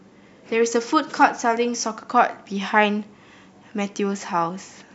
there is a food court selling Sauerkraut behind Matteo's house